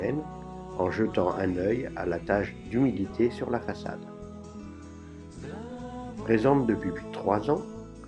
en jetant un œil à la tache d'humidité sur la façade. Présente depuis plus de trois ans,